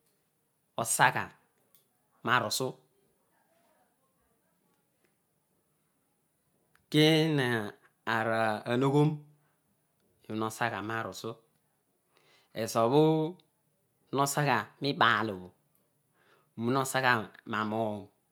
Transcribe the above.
sa gha marusu kina ana loghon he sagha marusu ezo bho hosagha ma nuum